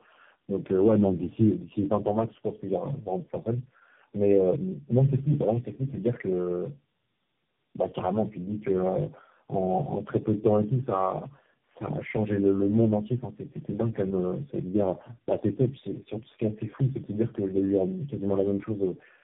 Donc euh, ouais, non, d'ici euh, d'ici 20 ans max, je pense qu'il y aura vraiment plus personne. Mais euh, non, c'est fou, vraiment, c'est fou de se dire que, bah carrément, tu te dis que euh, en, en très peu de temps et tout, ça, ça a changé le, le monde entier. Enfin, c'est c'est- c'est dingue quand même, euh, cette guerre. Bah c'est ça, et puis c'est surtout ce qui est assez fou, c'est de se dire qu'il y a eu euh, quasiment la même chose euh,